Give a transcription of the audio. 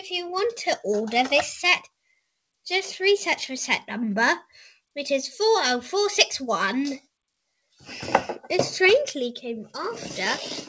If you want to order this set, just research the set number, which is 40461. It strangely came after